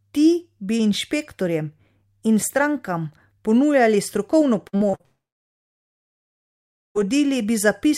Ti bi inšpektorjem in strankam ponujali strokovno pomoč, vodili bi zapisnik